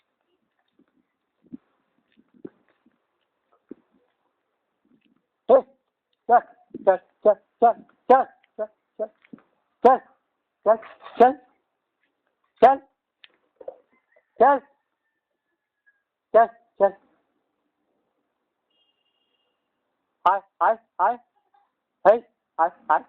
Hey, gel, gel, gel, gel, gel, gel, gel, gel, gel, gel, gel, gel. चल चल आय आय आय हय आय